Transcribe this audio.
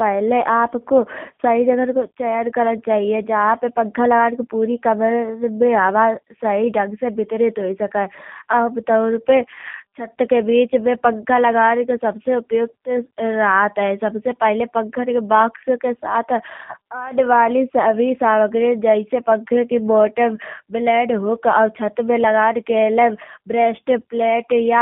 पहले। आपको सही जगह की चुनाव करना चाहिए। जहाँ पे पंखा लगान की पूरे कमरे में हवा सही तरीके से वितरित होय सके। आम तऊर पे छत के बीच में पंखा लगान को सबसे उचित स्थान राहत है। सबसे पहले पंखन के बॉक्स के साथ आन वाली सभी सामग्री जैसे पंखे की मोटर ब्लेड हुक और छत पे लगान के लाने